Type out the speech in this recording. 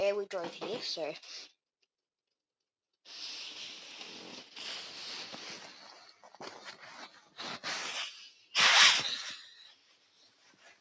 air, we drove here, so...